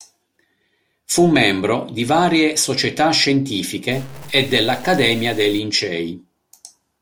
Fu membro di varie società scientifiche e dell'Accademia dei Lincei.